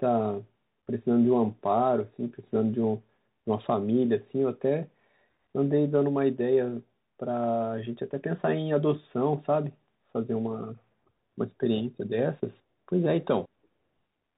tá precisando de um amparo, assim, precisando de um, de uma família, assim. Eu até andei dando uma ideia pra gente até pensar em adoção, sabe? Fazer uma, uma experiência dessas. Pois é, então.